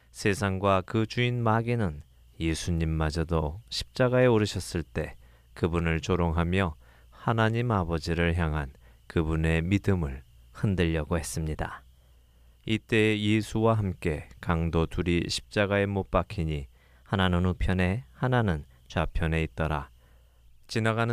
세상과 그 주인 마귀는 예수님마저도 십자가에 오르셨을 때 그분을 조롱하며 하나님 아버지를 향한 그분의 믿음을 흔들려고 했습니다. 이때 예수와 함께 강도 둘이 십자가에 못 박히니 하나는 우편에 하나는 좌편에 있더라. 지나가는